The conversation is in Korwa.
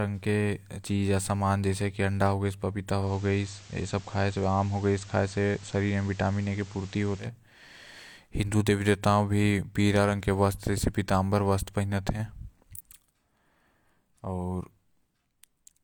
रंग के खाए वाला सामान जैसे अंडा हो गाइस। पपीता हो गाइस आऊ आम हो गाइस ए सब ला खाए से शरीर म विटामिन ए के पूर्ती होएल और साथ म पूजा पाठ म भी काम आएल